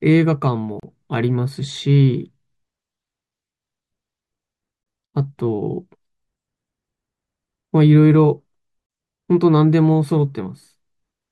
映画館もありますし、あと、まあいろいろ、ほんと何でも揃ってます。